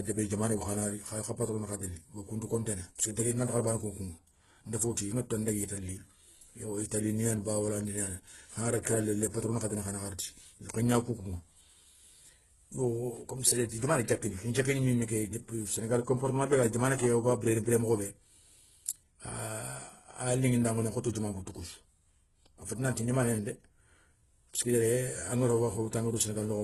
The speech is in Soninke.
débé diamané yogo khana ri khayi kha patron na kha déni yo kounta konténé yo déguéyé lanta hari bané koŋo kouŋa ndafo wouti.ŋatou tane ndagui tane li; eywa italini yana ba, holande ni yana, angana daga kira lélé, patrona na kha déni a na kha riti, gna koukou. Yo comme serenti diamané diakini khin nké ké gnimé ké senegal comportement bé gayi diamané ké woga biréné biré mokho bé, a ya liŋinda nan khoto diaman koutou koussou, a féti nanti ndiamané gnani dé, parcek yéré anga ro woga fobé tou anga ro sénégal nokho